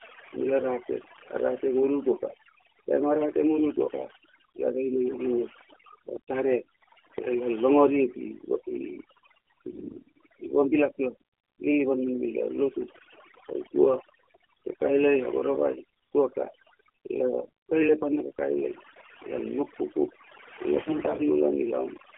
mila ratep arate muri tuaka. Ataem a rate muri utuaka, larei nangadi, mep atare i la longori i, va bilak lilivan manumila lotu ai tua a kailai a varavai tuaka la kaile pa na kakailai. La nuk puku la tui tar nil nilaun